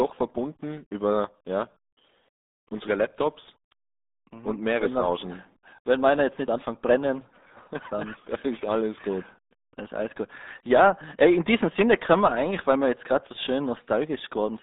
doch verbunden über ja, unsere Laptops mhm. und Meeresrauschen. Wenn, wenn meiner jetzt nicht anfängt brennen, dann, dann ist alles gut. Dann ist alles gut. Ja, ey, in diesem Sinne können wir eigentlich, weil wir jetzt gerade so schön nostalgisch geworden